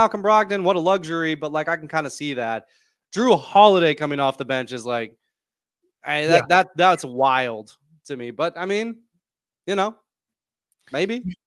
Malcolm Brogdon, what a luxury. But like, I can kind of see that. Jrue Holiday coming off the bench is like, I, that, yeah. that that's wild to me. But I mean, you know, maybe.